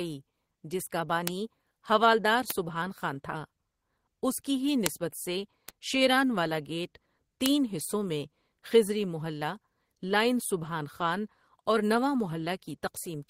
گئی جس کا بانی حوالدارسبحان خان تھا اس کی ہی نسبت سے شیرانوالہ گیٹ تین حصوں میں خضری محلہ، لائن سبحان خان اور نواں محلہ کی تقسیم